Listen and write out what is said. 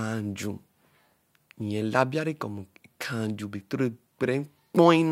nju. nyɛ labiari kɔ mma akaa nju bɛ toro gbere m’kpoi-enu.